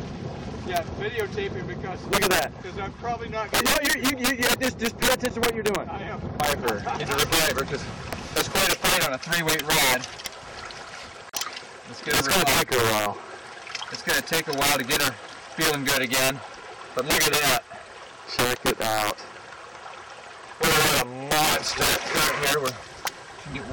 Yeah, videotaping because. Look at that. Because I'm probably not. Uh, you know, you, you, you, uh, just just pay attention to what you're doing. I am. Reviver. Need a reviver because that's quite a fight on a three-weight rod. Let's get. It's going to take her a while. It's going to take a while to get her feeling good again. But look at that. Check it out. Look at what a monster. current here. We're get